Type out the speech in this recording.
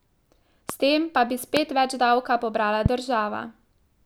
S tem pa bi spet več davka pobrala država.